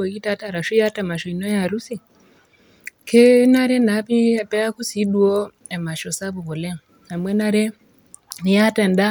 taata arashu emasho ino e harusi, kenare naa sii duo peaku sii duo emasho sapuk oleng'.Amu enare niata endaa